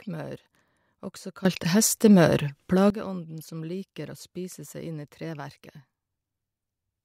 stokkmaur, også kalt hestemaur, plageånden som liker å spise seg inn i treverket?